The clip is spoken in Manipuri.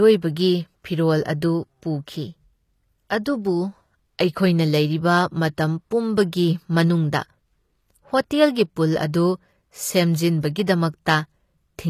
ꯏꯔꯣꯏꯕꯒꯤ ꯐꯤꯔꯣꯜ ꯑꯗꯨ ꯄꯨꯈꯤ ꯑꯗꯨꯕꯨ ꯑꯩꯈꯣꯏꯅ ꯂꯩꯔꯤꯕ ꯃꯇꯝ ꯄꯨꯝꯕꯒꯤ ꯃꯅꯨꯡꯗ ꯍꯣꯇꯦꯜꯒꯤ ꯄꯨꯜ ꯑꯗꯨ ꯁꯦꯝꯖꯤꯟꯕꯒꯤꯗꯃꯛꯇ